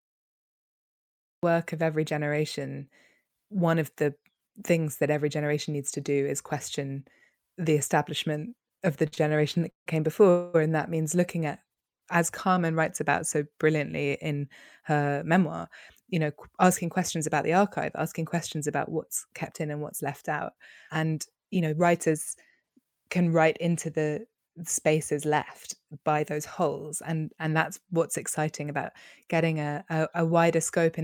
work of every generation, one of the things that every generation needs to do is question the establishment of the generation that came before. And that means looking at, as Carmen writes about so brilliantly in her memoir, you know, asking questions about the archive, asking questions about what's kept in and what's left out. And, you know, writers can write into the spaces left by those holes and and that's what's exciting about getting a, a, a, wider scope in